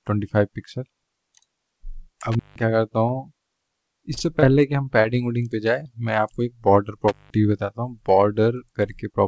five pixel अब क्या करता हूँ इससे पहले कि हम पैडिंग उडिंग पे जाए मैं आपको एक बॉर्डर प्रॉपर्टी बताता हूँ बॉर्डर करके